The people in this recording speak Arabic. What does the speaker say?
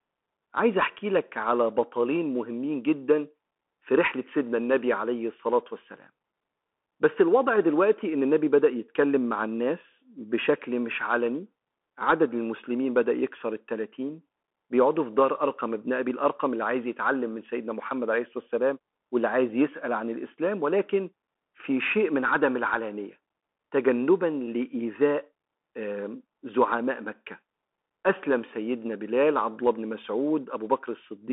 عايز احكي لك على بطلين مهمين جدا في رحله سيدنا النبي عليه الصلاه والسلام بس الوضع دلوقتي ان النبي بدا يتكلم مع الناس بشكل مش علني عدد المسلمين بدا يكسر ال بيقعدوا في دار ارقم ابن ابي الارقم اللي عايز يتعلم من سيدنا محمد عليه الصلاه والسلام واللي عايز يسال عن الاسلام ولكن في شيء من عدم العلانيه تجنبا لايذاء زعماء مكه اسلم سيدنا بلال عبد الله بن مسعود ابو بكر الصديق